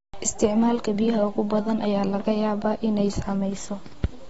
Isticmaalka biyaha ugu badan ayaa laga yaabaa inay saameyso.